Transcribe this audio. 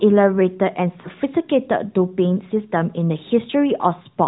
elaborated and sophisticated doping system in the history of